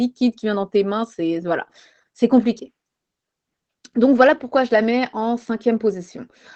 liquide qui vient dans tes mains. C'est voilà, c'est compliqué. Donc voilà pourquoi je la mets en cinquième position.